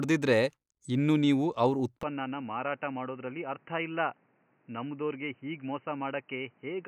ಕೊಡ್ದಿದ್ರೆ, ಇನ್ನು ನೀವು ಅವ್ರ್ ಉತ್ಪನ್ನನ ಮಾರಾಟ ಮಾಡೋದ್ರಲ್ಲಿ ಅರ್ಥ ಇಲ್ಲ, ನಂಬ್ದೋರ್ಗೆ ಹೀಗ್ ಮೋಸ ಮಾಡಕ್ಕೆ